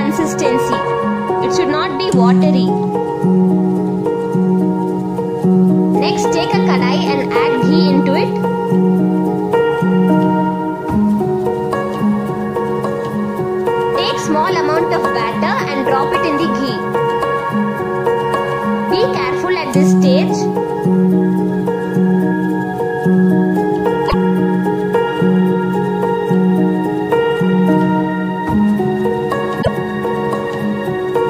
consistency. It should not be watery. Next take a kadai and add ghee into it. Take small amount of batter and drop it in the ghee. Be careful this stage. Fry